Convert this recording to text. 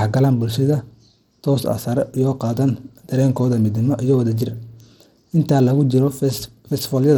dhexgal bulsho ku dhisan, taasoo sare u qaadda dareenka midnimo iyo wadajir. Inta lagu jiro festifaalada